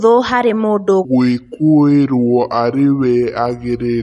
harĩ mũndũ gũikũĩrwo arĩwe ageretwo